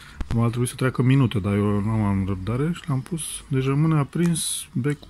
ar trebui să treacă minute, dar eu nu am răbdare și l-am pus. Deci rămâne aprins becul,